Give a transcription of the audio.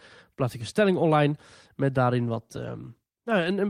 plaats ik een stelling online. Met daarin wat, ehm, nou, een, een